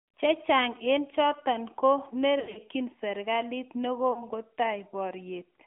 Che Chang eng chotok koko nerekyi serikalit ne kongotai boryet